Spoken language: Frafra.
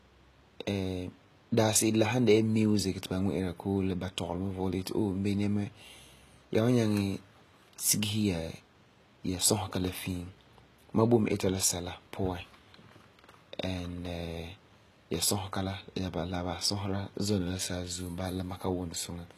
ya wa nyaŋɛ sigese ya sɔsega la fii, ma boi bini ita la sɛla puan.